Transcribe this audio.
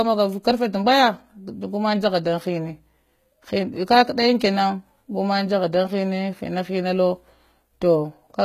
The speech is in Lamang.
mamaga karfe tambaya gumayan jaha dan hini kakaɗayan kenan gumayan jaha dan hini, hinahina lowo toh ka